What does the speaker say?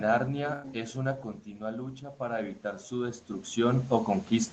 Narnia es una continua lucha para evitar su destrucción o conquista.